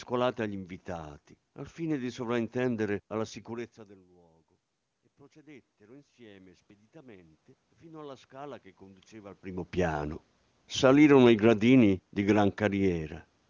mescolate agli invitati, al fine di sovraintendere alla sicurezza del luogo e procedettero insieme speditamente fino alla scala che conduceva al primo piano. Salirono i gradini di gran carriera.